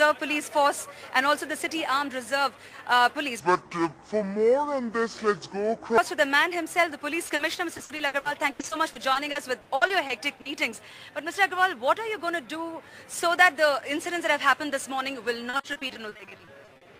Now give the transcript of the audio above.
Reserve Police Force, and also the City Armed Reserve uh, Police. But uh, for more on this, let's go across to the man himself, the Police Commissioner, Mr. Sunil Agarwal. Thank you so much for joining us with all your hectic meetings. But Mr. Agarwal, what are you going to do so that the incidents that have happened this morning will not repeat in Udaygiri? this,